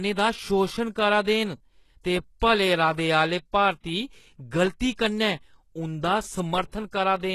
दा शोशन करा दे न ते भले इरादे आह्‌ले भारती गलती कन्नै उंʼदा समर्थन करा दे